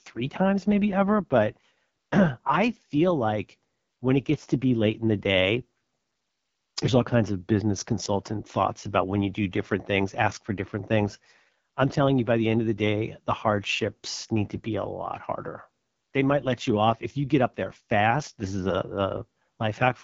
three times maybe ever. But I feel like when it gets to be late in the day, there's all kinds of business consultant thoughts about when you do different things, ask for different things. I'm telling you, by the end of the day, the hardships need to be a lot harder they might let you off if you get up there fast. This is a, a life hack